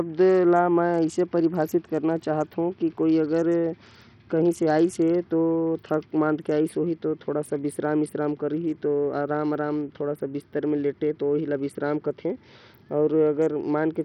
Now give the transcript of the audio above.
शब्द के मै ऐ कहना चाहत हो की जब कोई हर थक जाएल। तो ओके आराम करे के होथे चाहे ओ हर काम कर के थके। अउ या सफऱ या खेती किसानी कर के ओकर। बाद जब ओ हर पसर जाएल तो ओला आराम करेल। ओहि हर